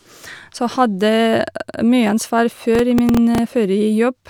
Så hadde mye ansvar før i min forrige jobb.